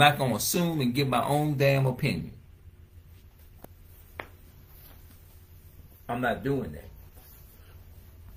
not gonna assume and give my own damn opinion. I'm not doing that.